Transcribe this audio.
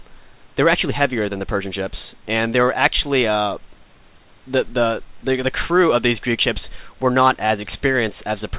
they were actually heavier than the Persian ships, and they were actually uh, the, the the the crew of these Greek ships were not as experienced as the